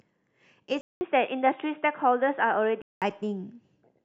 it seems that industry stakeholders are already biting